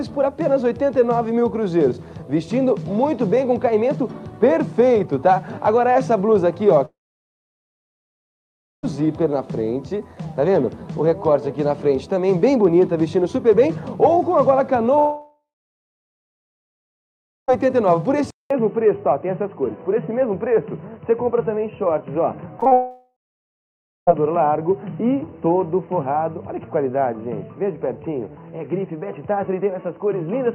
por apenas 89 mil cruzeiros. Vestindo muito bem com caimento perfeito, tá? Agora essa blusa aqui, ó, o zíper na frente, tá vendo? O recorte aqui na frente também bem bonita, vestindo super bem. Ou com a gola canoa, 189. Por esse mesmo preço, tá, tem essas cores. Por esse mesmo preço, você compra também shorts, ó, com passador largo e todo forrado. Olha que qualidade, gente. Veja de pertinho. É grife, bet, tatra e tem essas cores lindas para você